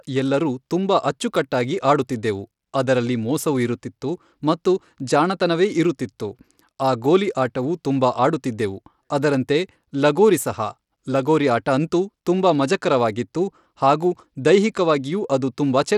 ಎಲ್ಲರೂ ತುಂಬ ಅಚ್ಚುಕಟ್ಟಾಗಿ ಆಡುತ್ತಿದ್ದೆವು ಅದರಲ್ಲಿ ಮೋಸವು ಇರುತ್ತಿತ್ತು ಮತ್ತು ಜಾಣತನವೇ ಇರುತ್ತಿತ್ತು ಆ ಗೋಲಿ ಆಟವು ತುಂಬ ಆಡುತ್ತಿದ್ದೆವು ಅದರಂತೆ ಲಗೋರಿ ಸಹ ಲಗೋರಿ ಆಟ ಅಂತೂ ತುಂಬ ಮಜಕರವಾಗಿತ್ತು ಹಾಗೂ ದೈಹಿಕವಾಗಿಯೂ ಅದು ತುಂಬ